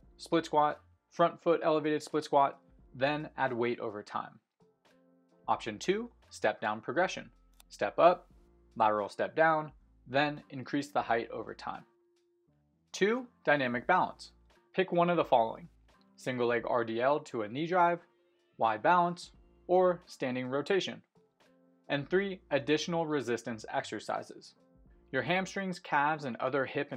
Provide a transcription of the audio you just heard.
split squat, front foot elevated split squat, then add weight over time. Option 2. Step down progression. Step up, lateral step down, then increase the height over time. 2. Dynamic balance. Pick one of the following single leg RDL to a knee drive, Y balance, or standing rotation. And three additional resistance exercises. Your hamstrings, calves, and other hip and